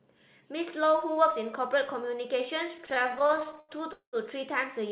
Miss Low who works in corporate communications travels two to three times a